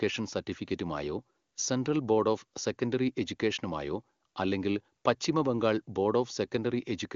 education സർട്ടിഫിക്കറ്റുമായോ central board of secondary എജ്യുക്കേഷനുമായോ അല്ലെങ്കിൽ Paschim Bengal board of secondary